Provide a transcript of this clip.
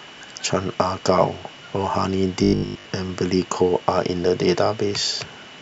Chan Ah Kow Rohani Din and Billy Koh are in the database